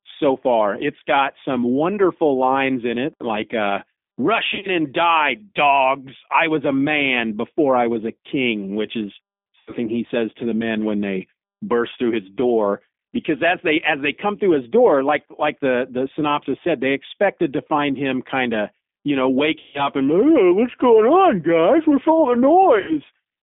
so far. It's got some wonderful lines in it, like uh, rush in and die, dogs. I was a man before I was a king, which is something he says to the men when they burst through his door. Because as they as they come through his door, like like the the synopsis said, they expected to find him kind of you know waking up and oh, what's going on, guys? What's all the noise?